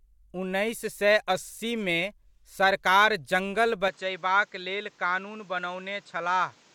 उन्नैस सए अस्सीमे, सरकार जङ्गल बचयबाक लेल कानून बनओने छलाह।